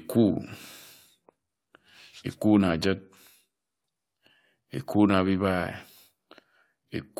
Ekú Eku na jid Eku na bi ibae Eku